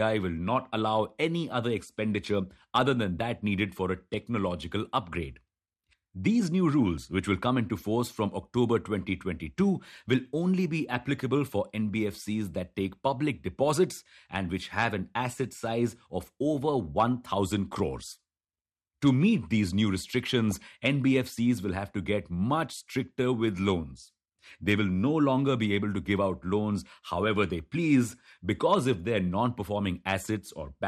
will not allow any other expenditure other than that needed for a technological upgrade. These new rules, which will come into force from October 2022, will only be applicable for NBFCs that take public deposits and which have an asset size of over 1,000 crores. To meet these new restrictions, NBFCs will have to get much stricter with loans. They will no longer be able to give out loans however they please because if their non performing assets or